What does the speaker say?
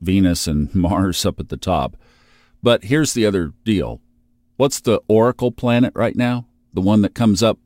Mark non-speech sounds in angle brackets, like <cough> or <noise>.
Venus and <laughs> Mars up at the top. But here's the other deal what's the oracle planet right now? The one that comes up